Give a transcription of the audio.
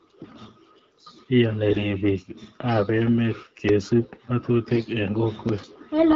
Iyoni ripiik ao emet kesup ng'atutik eng' kokwet